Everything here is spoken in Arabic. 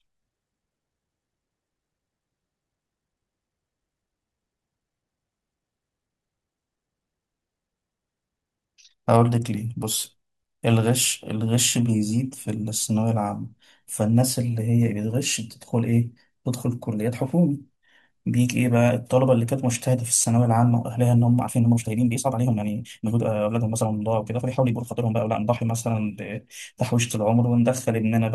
هقول لك ليه بص الغش الغش بيزيد في الثانوية العامة فالناس اللي هي بتغش بتدخل ايه بتدخل كليات حكومي بيجي ايه بقى الطلبة اللي كانت مجتهدة في الثانوية العامة واهلها ان هم عارفين ان هم مجتهدين بيصعب عليهم يعني مجهود آه، اولادهم مثلا ضاع وكده فبيحاولوا يجبروا خاطرهم بقى ولا نضحي مثلا بتحويشة العمر وندخل ابننا